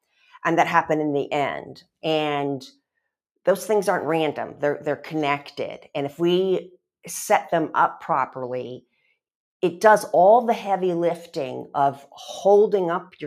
and that happen in the end. And those things aren't random, they're, they're connected. And if we set them up properly, it does all the heavy lifting of holding up your